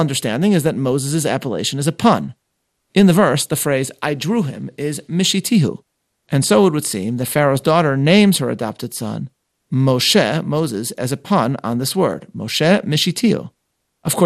understanding is that Moses' appellation is a pun. In the verse, the phrase, I drew him, is Mishitihu, and so it would seem that Pharaoh's daughter names her adopted son, Moshe, Moses, as a pun on this word, Moshe Mishitihu. Of course,